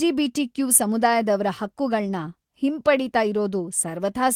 LGBTQ. ಸಮುದಾಯದವ್ರ ಹಕ್ಕುಗಳ್ನ ಹಿಂಪಡೀತಾ ಇರೋದು ಸರ್ವಥಾ